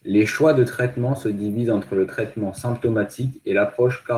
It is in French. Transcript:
Les choix de traitement se divisent entre le traitement symptomatique et l'approche